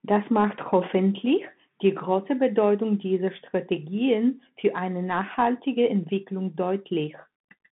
Das macht hoffentlich die große Bedeutung dieser Strategien für eine nachhaltige Entwicklung deutlich.